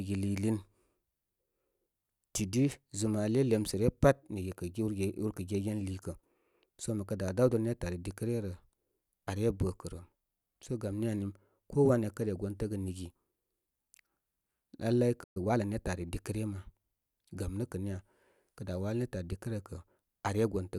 nigi liilin. Tidi zum male nə lemsə ryə pat nigi kə gergə urkə gegen liikə. So məkə dá dawduru netə air dikə ryə rə, are bəkə rə. Sə gam ni ani, ko wanya kə re gontəgə nigi, lailai kə walə nétə ari dikə ryə, ma, gamnə kə nuja? Kə da walə nétə ari dikə rə kə, are gontəgə